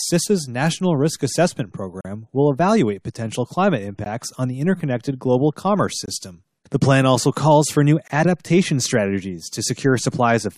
CISA's National Risk Assessment Program will evaluate potential climate impacts on the interconnected global commerce system. The plan also calls for new adaptation strategies to secure supplies of